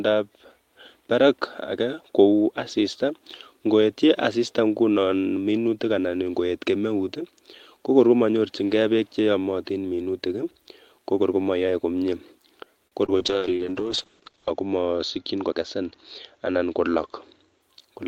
itondob barak ake kou asista ngoetyi anyun asista minutik anan koeeet kemeut komanyorchin kei beek cheyomotin minutik kobor komayoe komye kor kocharirendos amasikchin kokesen anan kolok